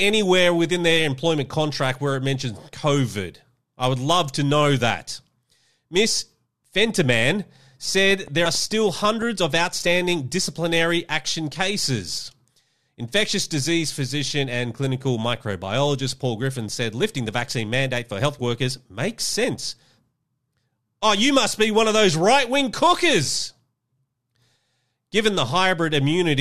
anywhere within their employment contract where it mentions COVID. I would love to know that. Miss Fentiman said there are still hundreds of outstanding disciplinary action cases. Infectious disease physician and clinical microbiologist Paul Griffin said lifting the vaccine mandate for health workers makes sense. Oh, you must be one of those right wing cookers. Given the hybrid immunity